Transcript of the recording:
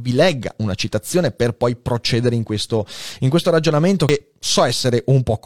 vi legga una citazione per poi procedere in questo, in questo ragionamento che so essere un po'